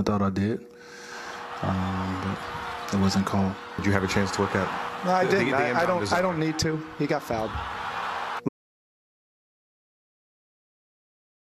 thought I did, um, but it wasn't called. Did you have a chance to work out? No, I didn't. The, the I, I, don't. I don't need to. He got fouled.